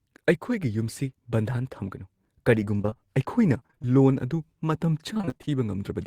ꯑꯩꯈꯣꯏꯒꯤ ꯌꯨꯝꯁꯤ ꯕꯟꯙꯥꯟ ꯊꯝꯒꯅꯨ꯫ ꯀꯔꯤꯒꯨꯝꯕ ꯑꯩꯈꯣꯏꯅ ꯂꯣꯟ ꯑꯗꯨ ꯃꯇꯝꯆꯥꯅ ꯊꯤꯕ ꯉꯝꯗ꯭ꯔꯕꯗꯤ